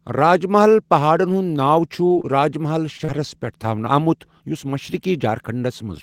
راج محل پہاڑَن ہنٛد ناو چُھ راج محل شہرس پٮ۪ٹھ تھاونہٕ آمُت یُس مشرِقی جھارکھنٛڈس منٛز